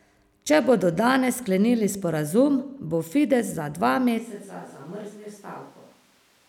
Če bodo danes sklenili sporazum, bo Fides za dva meseca zamrznil stavko.